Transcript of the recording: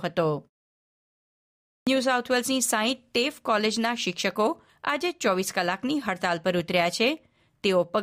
હતો new south વેલ્સની સાઈઠ ટેફ કોલેજના શિક્ષકો આજે ચોવીસ કલાકની હડતાલ પર ઉતર્યા છે તેઓ